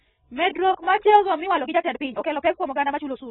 Medruok mar jogo miwalo gi jatend piny okelo pek kuom oganda machulo osuru